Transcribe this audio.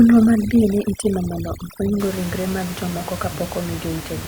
Nonro mag DNA itimo mondo ofwenygo ringre mag jomoko ka pok omi joutegi.